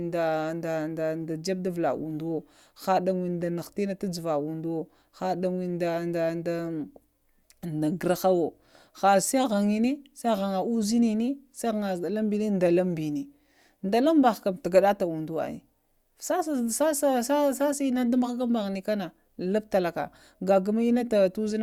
ɗa ɗa jebeda vala onɗowo, naɗawənə ɗa inə ta java umdowo, ha ɗawənə da ghrahawo, ha sanŋ ghmŋni sai ghna uzənzə nə, sa ghŋna zuɗalaŋ ɓənə da lanŋ bənə, ɗalanŋbava canŋ tuɗagətabolŋ wo umɗowa ali sasa ina da mghgaŋ bavini kana luɓtalakə, ghaghumi ina ta lanzbaha tu